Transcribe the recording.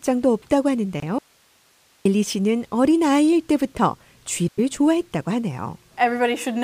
직장도 없다고 하는데요. 엘리 씨는 어린 아이일 때부터 쥐를 좋아했다고 하네요.